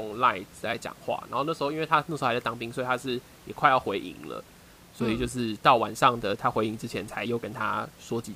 LINE 在讲话，然后那时候因为他那时候还在当兵，所以他是也快要回营了，所以就是到晚上的他回营之前才又跟他说几